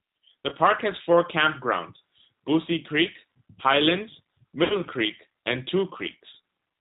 The park has four campgrounds: Boosey Creek, Highlands, Middle Creek and Two Creeks.